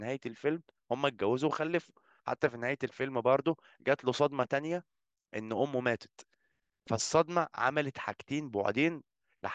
نهاية الفيلم هما اتجوزوا وخلفوا حتى في نهاية الفيلم برضه جات له صدمة تانية إن أمه ماتت فالصدمة عملت حاجتين بعدين